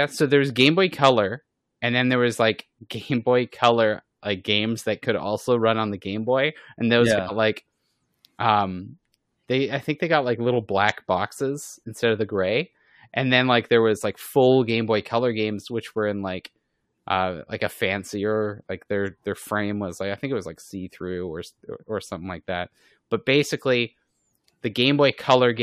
So there was Game Boy Color, and then there was like Game Boy Color like games that could also run on the Game Boy, and those yeah. got, like um they I think they got like little black boxes instead of the gray. And then like there was like full Game Boy Color games which were in like uh like a fancier like their their frame was like I think it was like see-through or or something like that. But basically the Game Boy Color